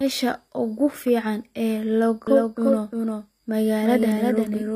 meesha ugu fiican ee laga cuno magaalada nairobi